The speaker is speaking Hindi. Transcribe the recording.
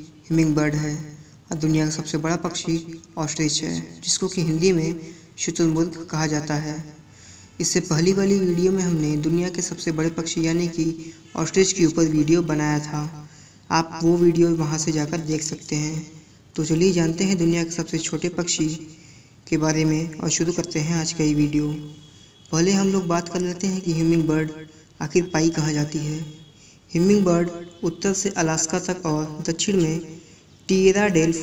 हिमिंग बर्ड है और दुनिया का सबसे बड़ा पक्षी ऑस्ट्रिच है जिसको कि हिंदी में शुतुरमुर्ग कहा जाता है इससे पहली वाली वीडियो में हमने दुनिया के सबसे बड़े पक्षी यानी कि ऑस्ट्रिच के ऊपर वीडियो बनाया था आप वो वीडियो वहाँ से जाकर देख सकते हैं तो चलिए जानते हैं दुनिया के सबसे छोटे पक्षी के बारे में और शुरू करते हैं आज का ये वीडियो पहले हम लोग बात कर लेते हैं कि ह्यूमिंग बर्ड आखिर पाई कहाँ जाती है ह्यूमिंग बर्ड उत्तर से अलास्का तक और दक्षिण में टीरा डेल